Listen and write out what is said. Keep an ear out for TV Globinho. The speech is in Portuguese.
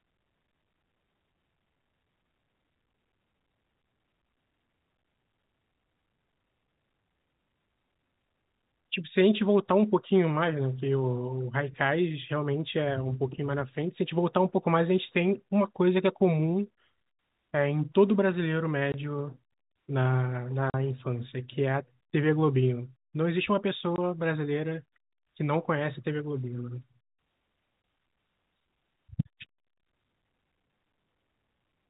Tipo, se a gente voltar um pouquinho mais, né? Porque o, o Haikais realmente é um pouquinho mais na frente. Se a gente voltar um pouco mais, a gente tem uma coisa que é comum é, em todo brasileiro médio na, na infância, que é a TV Globinho. Não existe uma pessoa brasileira que não conhece a TV Globinho, né?